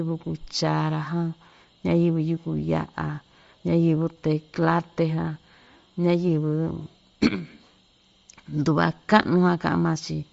kuchara jan, ñayɨvɨ yukuya'a, ñayɨvɨ teclate jan ñayɨvɨ ndu'va ka'nu jan ka'a maa‑chi